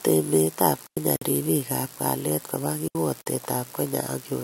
emet ab kenya ripik ab kalyet koba kiwatoit ab Kenya ak